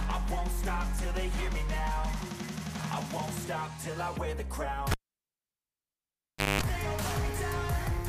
I won't stop till they hear me now I won't stop till I wear the crown